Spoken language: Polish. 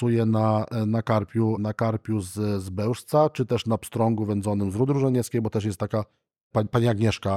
pracuję na, na karpiu, na karpiu z, z Bełżca, czy też na pstrągu wędzonym z Rudrużenieckiej, bo też jest taka pani, pani Agnieszka,